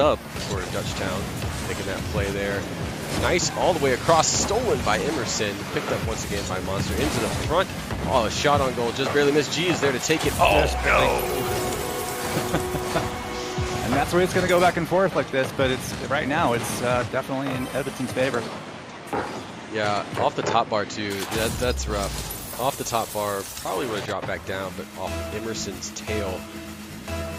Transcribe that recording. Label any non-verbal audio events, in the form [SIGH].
for Dutchtown, making that play there. Nice all the way across, stolen by Emerson. Picked up once again by Monsta. Into the front. Oh, a shot on goal. Just barely missed. G is there to take it. Oh, no. [LAUGHS] and that's where it's going to go back and forth like this, but it's right now it's uh, definitely in Edmonton's favor. Yeah, off the top bar too. That, that's rough off the top bar, probably would have dropped back down, but off Emerson's tail.